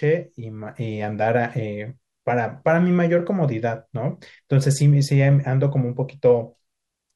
y, ma- y andar a- eh, para, para mi mayor comodidad, ¿no? Entonces sí, me- sí am- ando como un poquito